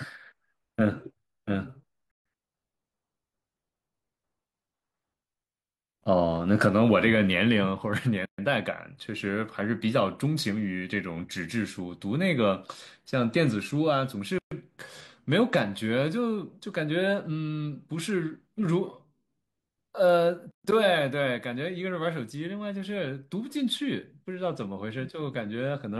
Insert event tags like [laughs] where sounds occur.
[laughs] 嗯嗯。哦，那可能我这个年龄或者年代感，确实还是比较钟情于这种纸质书。读那个像电子书啊，总是没有感觉，就就感觉嗯，不是如呃，对对，感觉一个是玩手机，另外就是读不进去，不知道怎么回事，就感觉可能